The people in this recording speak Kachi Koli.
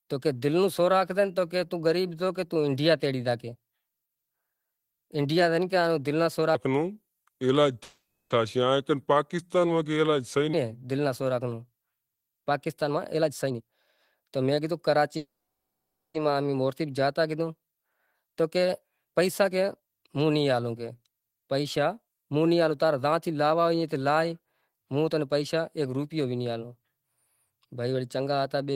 کائیں ہمز میں ناں آیو پسے شوں کرے۔ ٹینڈا تو واہویا پر ریٹ ناں زڑیو، ناں زڑیو تو پسے ہوے شوں کریئے، ماتھے لاگی گیو کرونا، ہوے زاں فصل واہویو دہانڑا کو ٹینڈا ایک تو فصل ناں تھیو مزا وارو ان دہانڑا مزے وارا تھیا تو شوں کراں ماتھے کرونا آیو ماتھے تھے گیو اڑے کرفیو لاگی گیو، گاڈیوں بند منڈیوں بند ہوے زائے چینڑ ساں، ہوے ایک شے ویسائے ری سے ای شے رو